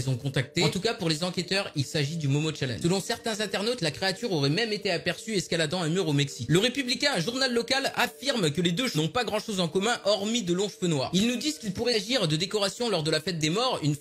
ont contactés. En tout cas, pour les enquêteurs, s'agit du Momo Challenge. Selon certains internautes, la créature aurait même été aperçue escaladant un mur au Mexique. Le Républicain, un journal local, affirme que les deux n'ont pas grand-chose en commun, hormis de longs cheveux noirs. Ils nous disent qu'il pourrait s'agir de décorations lors de la fête des morts, une